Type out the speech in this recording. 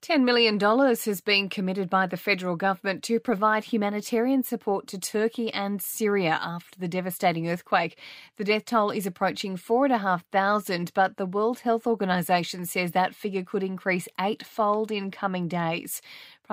$10 million has been committed by the federal government to provide humanitarian support to Turkey and Syria after the devastating earthquake. The death toll is approaching 4,500, but the World Health Organization says that figure could increase eightfold in coming days. Prime